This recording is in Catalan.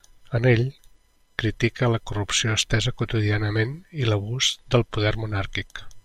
En ell, critica la corrupció estesa quotidianament i l'abús del poder monàrquic.